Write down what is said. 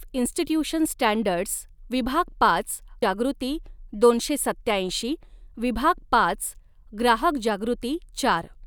Institution standards विभाग पाच जागृती दोनशे सत्त्याऐंशी विभाग पाच ग्राहक जागृती चार.